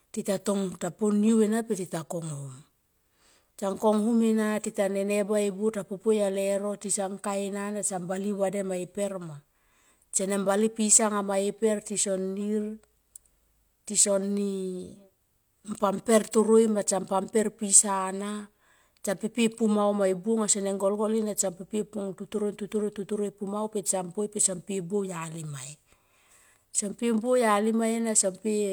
Titatong ta po niu ena pe ti ta kong hum. Tsan ko nghum ena tita nene bua e buo ta popoi ale no tisan kai ena tisan bale auvade ma e per tsene bali pisa tison nir tison ni mpa mper toro i ma. Mpa mper tisa na tsan pepe e pumau ma e buo nga senen golgol ena tsan totoroi e pumau pe tson pe e buo au yali mai tson pe e buo au yali ma ena tsan po